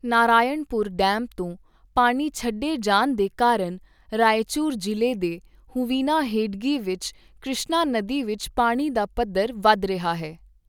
Narayanpur dam ਤੋਂ ਪਾਣੀ ਛੱਡੇ ਜਾਣ ਦੇ ਕਾਰਨ ਰਾਏਚੂਰ ਜ਼ਿਲ੍ਹੇ ਦੇ ਹੁਵਿਨਾਹੇਡਗੀ ਵਿੱਚ ਕ੍ਰਿਸ਼ਨਾ ਨਦੀ ਵਿੱਚ ਪਾਣੀ ਦਾ ਪੱਧਰ ਵੱਧ ਰਿਹਾ ਹੈ।